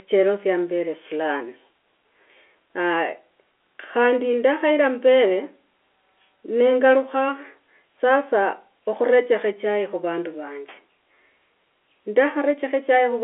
esichero sya mambere fulani. Khandi ndakhaira, amavera nengalakha. Sasa okhurechekha echai khu vandu vanje. Ndakharechekha echai khu